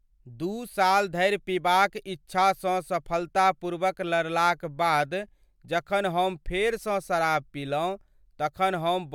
दू साल धरि पीबाक इच्छासँ सफलतापूर्वक लड़लाक बाद जखन हम फेरसँ शराब पीलहुँ तखन हम